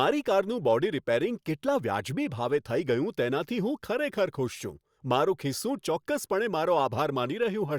મારી કારનું body repairing કેટલાં વ્યાજબી ભાવે થઈ ગયું તેનાથી હું ખરેખર ખુશ છું, મારું ખિસ્સું ચોક્કસપણે મારો આભાર માની રહ્યું